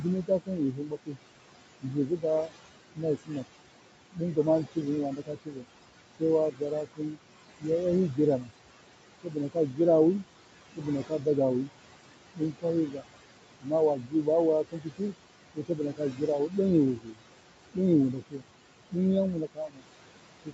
ɗimi ca khin ghinhyin ɓakwi, ghinhyiʒi ga mai Sinau, ɗin gwani civun wa ndaka civau, Sai wa vara khin hyi gyirana, cabu ndaka gyirawi cabu ndaka dagwi, ɗin kwakhyiza, amma wagyi bawa khin cici, to cabundaka gyiwawi ɗin ghi wu ʒiwi ɗin ghi wu ndakhiya, ɗin yan bu wu nda Ummau, sai ca